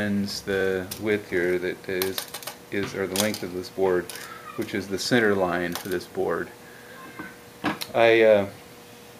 runs the width here that is, is or the length of this board, which is the center line for this board. I uh,